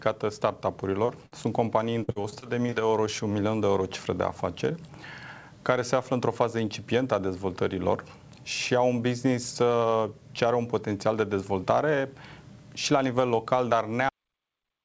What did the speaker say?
dedicată startup-urilor. Sunt companii între 100.000 de euro și 1 milion de euro cifre de afaceri care se află într-o fază incipientă a dezvoltărilor și au un business uh, ce are un potențial de dezvoltare și la nivel local, dar neapărat continuare